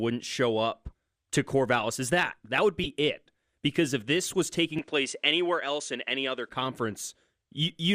wouldn't show up to Corvallis is that. That would be it. Because if this was taking place anywhere else in any other conference, you, you